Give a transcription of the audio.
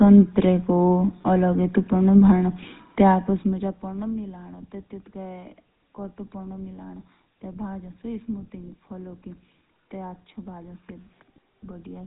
अलग।